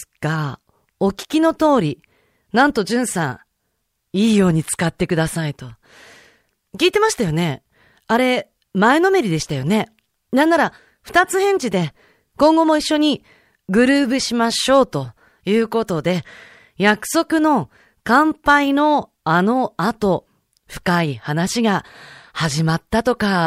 がお聞きの通りなんとんさんいいように使ってくださいと聞いてましたよねあれ前のめりでしたよねなんなら2つ返事で今後も一緒にグルーブしましょうということで約束の乾杯のあのあと深い話が始まったとか、